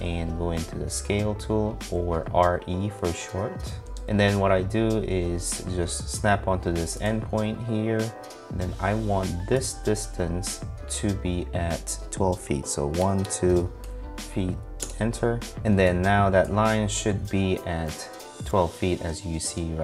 and go into the scale tool or RE for short. And then what I do is just snap onto this endpoint here. And then I want this distance to be at 12 feet. So one, two feet, enter. And then now that line should be at 12 feet as you see